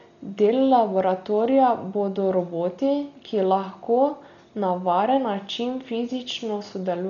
Del laboratorija bodo roboti, ki lahko na varen način fizično sodelujejo